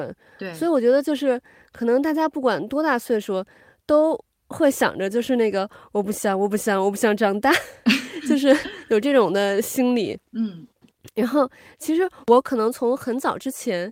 所以我觉得就是，可能大家不管多大岁数，都会想着，就是那个我不想，我不想，我不想长大，就是有这种的心理。嗯。然后，其实我可能从很早之前